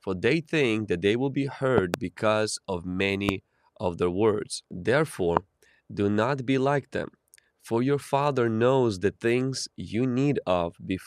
for they think that they will be heard because of many of their words. Therefore, do not be like them, for your Father knows the things you need of before